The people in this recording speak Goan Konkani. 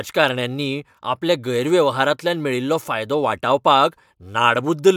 राजकारण्यांनी आपल्या गैरवेव्हारांतल्यान मेळिल्लो फायदो वाटावपाक नाडबुद्द